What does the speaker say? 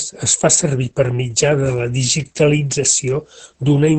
es fa servir per mitjà de la digitalització d'una